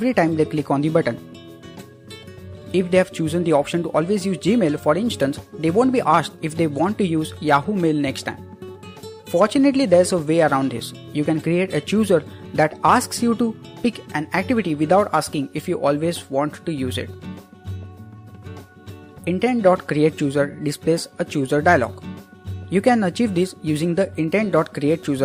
every time they click on the button? If they have chosen the option to always use Gmail for instance, they won't be asked if they want to use Yahoo Mail next time. Fortunately, there's a way around this. You can create a chooser that asks you to pick an activity without asking if you always want to use it intent.createChooser displays a chooser dialog. You can achieve this using the intent.createChooser